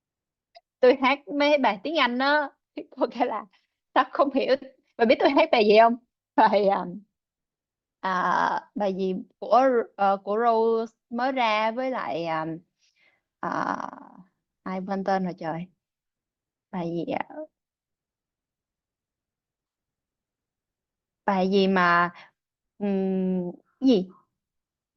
tôi hát mấy bài tiếng Anh đó có cái là tao không hiểu bà biết tôi hát bài gì không bài à, à, bài gì của ờ, của Rose mới ra với lại à, à, ai quên tên rồi trời bài gì ạ? bài gì mà ừm, cái gì